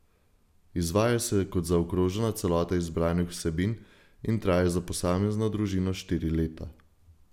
Izvaja se kot zaokrožena celota izbranih vsebin in traja za posamezno družino štiri leta.